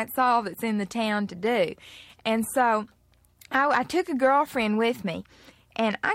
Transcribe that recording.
that's all that's in the town to do. And so I, I took a girlfriend with me, and I